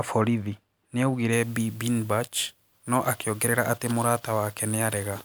borithi " niaugire Bi Birnbach, no akiongerera ati mũrata wake niarega.